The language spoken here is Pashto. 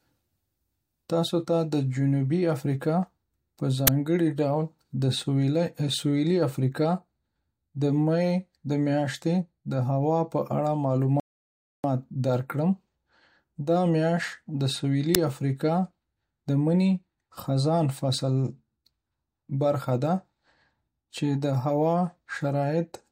تاسو ته د جنوبي افریقا، په ځانګړي ډول د سویلي افریقا، د می میاشتې د هوا په اړه معلومات درکړم. دا میاشت د سویلي افریقا د منی خزان فصل برخه ده، چې د هوا شرایط یې